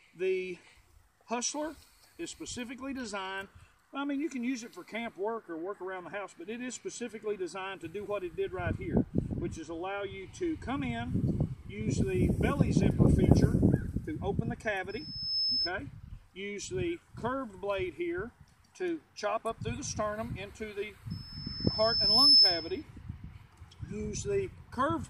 the Hustler is specifically designed. I mean, you can use it for camp work or work around the house, but it is specifically designed to do what it did right here, which is allow you to come in, use the belly zipper feature to open the cavity, okay? Use the curved blade here to chop up through the sternum into the heart and lung cavity. Use the curved